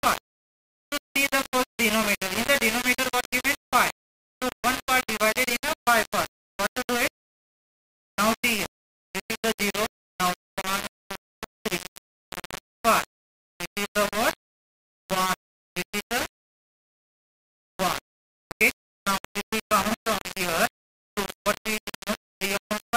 5. So see the first denominator. In the denominator what given? 5. So one part divided in a 5 part. So what to do it? Now see here. This is the 0. Now 1, 2, 3, 4, 5. So this is the what? 1. This is a 1. Okay. Now if we count from here. So what we do note? 3 upon